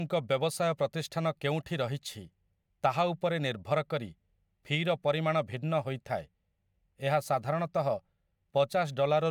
ବ୍ୟବସାୟ ପ୍ରତିଷ୍ଠାନ କେଉଁଠି ରହିଛି, ତାହା ଉପରେ ନିର୍ଭର କରି ଫି'ର ପରିମାଣ ଭିନ୍ନ ହୋଇଥାଏ, ଏହା ସାଧାରଣତଃ ପଚାଶ ଡଲାରରୁ